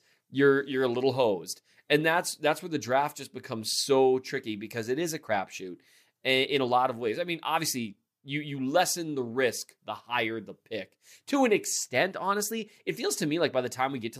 you're you're a little hosed and that's that's where the draft just becomes so tricky because it is a crapshoot in a lot of ways. I mean, obviously, you you lessen the risk the higher the pick to an extent. Honestly, it feels to me like by the time we get to